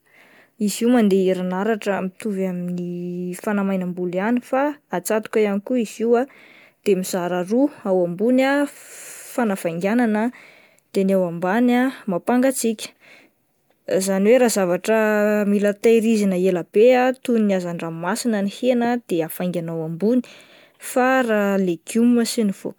izy io mandeha herinaratra mitovy amin'ny fanamainam-bolo ihany fa atsatoka ihany koa izy io ah, de mizara roa ao ambony f-fanavainganana de ny ao ambany ah mampangatsiaka izany hoe raha zavatra mila tehirizina ela be toy ny hazan-dranomasina ,ny hena, de havaingana ao ambony fa raha legioma sy ny